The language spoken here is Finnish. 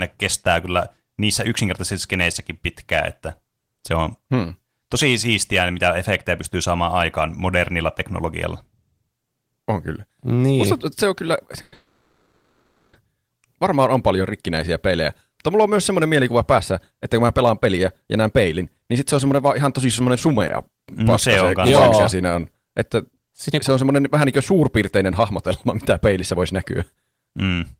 kestää kyllä niissä yksinkertaisissa skeneissäkin pitkään, että se on hmm. tosi siistiä, niin mitä efektejä pystyy saamaan aikaan modernilla teknologialla. On kyllä. Niin. Musta, se on kyllä, varmaan on paljon rikkinäisiä pelejä, mutta mulla on myös semmoinen mielikuva päässä, että kun mä pelaan peliä ja näen peilin, niin sitten se on semmoinen va- ihan tosi semmoinen sumea no se, on se siinä on. Että Sinne... se on semmoinen vähän niin kuin suurpiirteinen hahmotelma, mitä peilissä voisi näkyä. Mm.